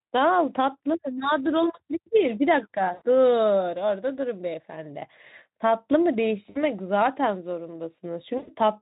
Tamam tatlı nadir olmak değil. Bir dakika dur orada durun beyefendi. Tatlı mı değiştirmek zaten zorundasınız. Çünkü